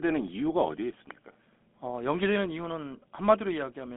이유가 어디에 있습니까? 어, 연기되는 이유는 한마디로 이야기하면은